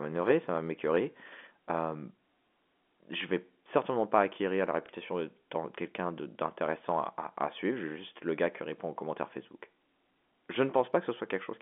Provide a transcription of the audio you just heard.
m'énerver, ça va m'écœurer. Euh, je vais certainement pas acquérir la réputation de quelqu'un d'intéressant à, suivre, juste le gars qui répond aux commentaires Facebook. Je ne pense pas que ce soit quelque chose